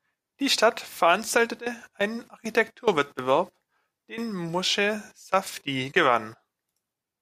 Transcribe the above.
Die Stadt veranstaltete einen Architekturwettbewerb, den Moshe Safdie gewann.